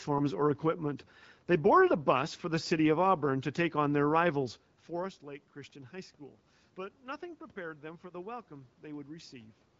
uniforms or equipment. They boarded a bus for the city of Auburn to take on their rivals, Forest Lake Christian High School, but nothing prepared them for the welcome they would receive.